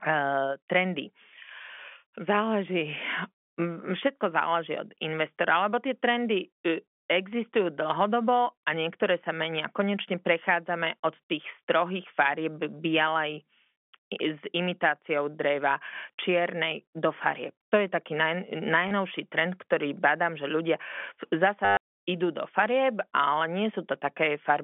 Uh, trendy. Záleží, všetko záleží od investora, lebo tie trendy e, existujú dlhodobo a niektoré sa menia. Konečne prechádzame od tých strohých farieb bielej s imitáciou dreva čiernej do farieb. To je taký naj, najnovší trend, ktorý badám, že ľudia zasa idú do farieb, ale nie sú to také farby,